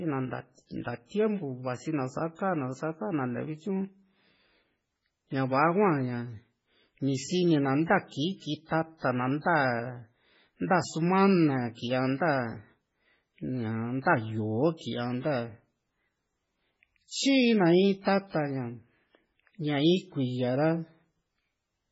na nta tiempu vasina sa kaana sakana nta vityu ña va´a hua ña ni sini na nta kii tata na nta nta sumana kii a nta ña nta yó´o kia nta tyiina in tata ña ña in kuí´ra